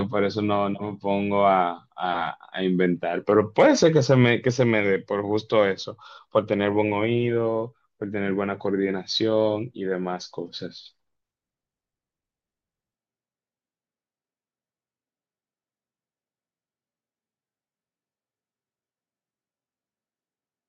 por eso no, no me pongo a, a- a inventar. Pero puede ser que se me, que se me dé por justo eso, por tener buen oído, por tener buena coordinación y demás cosas.